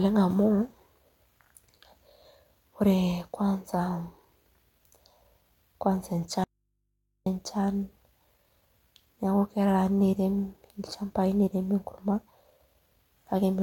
amu ore ninye angas kwansa enchan, enchan neeku teneiram ilchampai netum enkurma kake